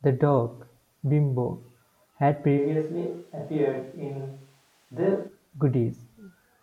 The dog, Bimbo, had previously appeared in "The Goodies".